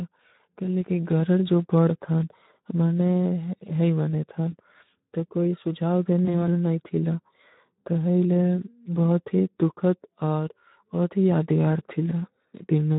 କ୍ଯୋଂଲେ କୀ ଗହର ଜୋ ବଡ ଥାନ, ମନେ ହୈ ମନେ ଥାନ, ତୋ କୋଈ ସୁଝାଵ ଦେନେ ଵାଲ ନହୀଂ ଥିଲା, ତୋ ହୀଲେ ବହୁତୀ ଦୁଖତ ଔର ବହୁତୀ ଯାଦିଯାର ଥିଲା, କି ଦିଵନାଚୀ